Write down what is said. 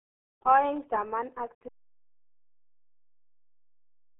Aeng' taman ak neketyinike.